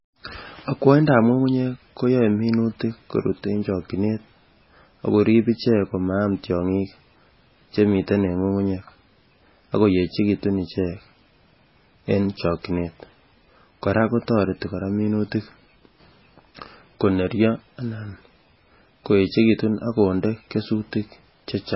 Okwoindab ng'ung'unyek koyoe minutik korut en chokyinet akorib ichek koriib ichek komaam tyongik chemiten eng ng'ung'unyek ako yechekitun ichek en chokyinet kora kotoreti minutik koneryo anan koechekitun akonde kesutik chechang